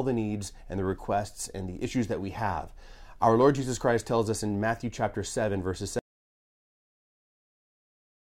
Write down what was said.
the needs and the requests and the issues that we have. Our Lord Jesus Christ tells us in Matthew chapter 7, verses 7